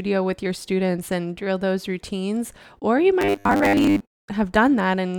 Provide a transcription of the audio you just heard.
with your students and drill those routines, or you might already have done that in,